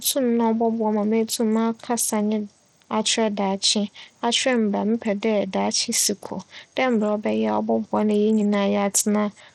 tum no a ͻbͻboa me ma meetum m'akasa akyerɛ daakye akyerɛ mbrɛ mepɛ dɛ daakye si kͻ dɛ mbrɛ ͻbɛyɛ a ͻbͻboa ma hɛn nyinara atsena